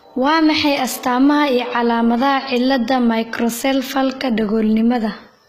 Waa maxay astaamaha iyo calaamadaha cillada Microcephalka dagolnimada?